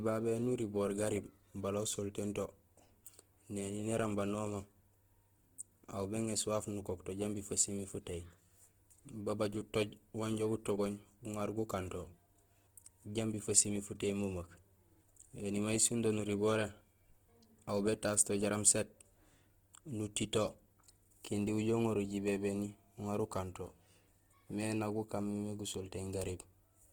babé éni uriboor gariib bala usontéén to néni néramba nooma aw béŋéés waaf nukook to jambi fasimi futéy; babaj utooj wanja gutogooñ guŋar gukaan to jambi fasimi futéy memeek éni may sindo nuriboré aw bétaas to jaraam sét nuti to kindi ujoow uŋorul jibébéni uŋar ukan to; mé nak gukaan mémé gusontééén gariib.